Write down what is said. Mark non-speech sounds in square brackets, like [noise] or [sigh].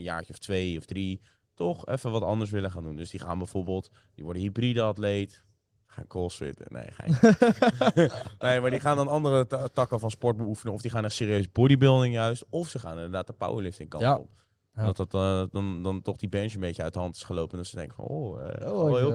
jaartje of twee of drie toch even wat anders willen gaan doen. Dus die gaan bijvoorbeeld, die worden hybride atleet, gaan crossfitten. Nee, [laughs] nee, maar die gaan dan andere takken van sport beoefenen. Of die gaan naar serieus bodybuilding juist. Of ze gaan inderdaad de powerlifting kant op. Dat, dat eh, dan, dan toch die bench een beetje uit de hand is gelopen. dat ze denken van, oh, eh, oh wel heel